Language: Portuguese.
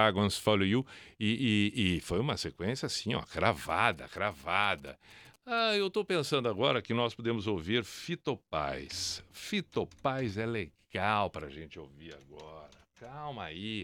Dragons, Follow You. E, e, e foi uma sequência assim, ó, cravada, cravada. Ah, eu estou pensando agora que nós podemos ouvir Fitopaz. Fitopaz é legal para a gente ouvir agora. Calma aí.